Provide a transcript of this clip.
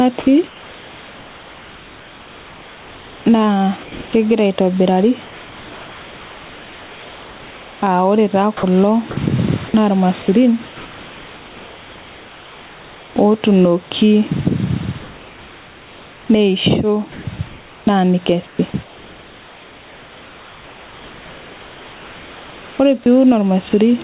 natii naa kegira aitobirari, aa ore taa kulo naa ilamasurin otuunoki neisho naa nikesi. ore pee iun olmasuri